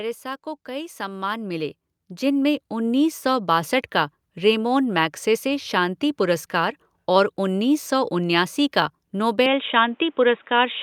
Teresa को कई सम्मान मिले जिनमें उन्नीस सौ बासठ का रेमोन मैग्सेसे शांति पुरस्कार और उन्नीस सौ उन्यासी का नोबेल शांति पुरस्कार शामिल